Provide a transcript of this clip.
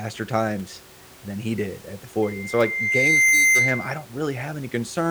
faster times than he did at the 40. And so, like game speed for him, I don't really have any concern.